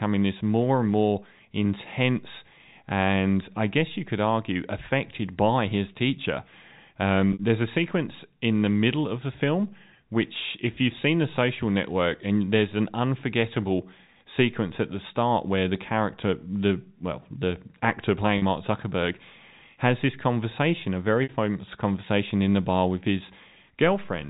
becoming this more and more intense and I guess you could argue affected by his teacher. Um, there's a sequence in the middle of the film, which, if you've seen the social network, and there's an unforgettable sequence at the start where the character, the well, the actor playing Mark Zuckerberg, has this conversation, a very famous conversation in the bar with his girlfriend,